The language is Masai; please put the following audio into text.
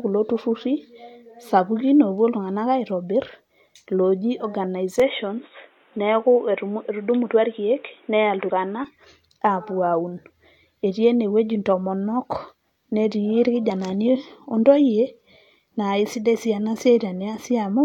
kulo tururi sapukin oopuo iltung'anak aitobir ooji organizations, neeku etudumutua irkeek neya ilturkana aapuo aun. Etii ene wueji intomonok, netii irkijanani o ntoyie naa kesidai sii ena siai teneasi amu